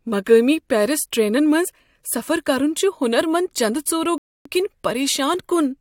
مقٲمی پیرس ٹرینن منٛز سفر کرن چُھ ہُنر مند چندٕ ژوٗرو كِنہِ پریشان كٖن ۔